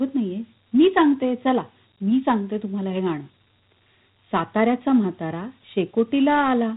नाहीये? मी सांगते, चला मी सांगते तुम्हाला हे गाणं. साताऱ्याचा म्हातारा शेकोटीला आला.